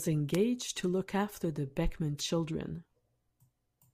engaged to look after the Beckman children.